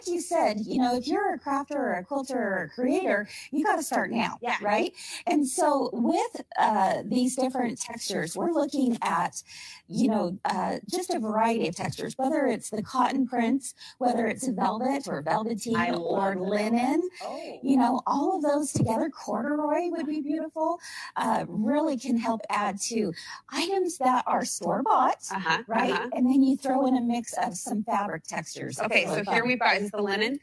you said, you know, if you're a crafter or a quilter or a creator, you got to start now, yeah. right? And so with uh, these different textures, we're looking at, you know, uh, just a variety of textures, whether it's the cotton prints, whether it's velvet or velveteen or linen, oh. you know, all of those together, corduroy would be beautiful, uh, really can help add to items that are store bought, uh-huh, right? Uh-huh. And then you throw in a mix of some fabric textures. Okay, so here we buy is the linen.